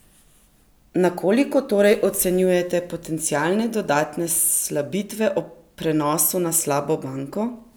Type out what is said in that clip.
Na koliko torej ocenjujete potencialne dodatne slabitve ob prenosu na slabo banko?